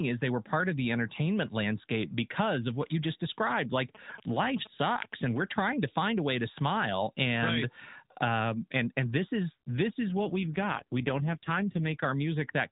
is they were part of the entertainment landscape because of what you just described. Like life sucks, and we're trying to find a way to smile. And right. Um, and and this is this is what we've got. We don't have time to make our music that